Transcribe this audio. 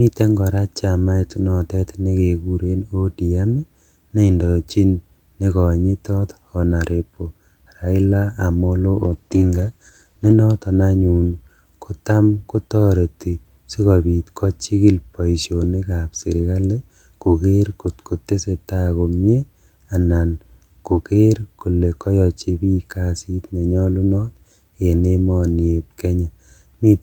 Miten kora chamait notet nekekuren ODM ne ondochin nekonyitot Hon Raila Amollo Odinga ne noton anyun kotam kotoreti sigopit kochigil boisionikab sergali koker ngotkoteseta komie anan koker kole kayochi biik kasit nenyalunot en emonieb Kenya. Miten